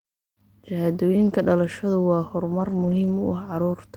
Shahaadooyinka dhalashadu waa horumar muhiim u ah carruurta.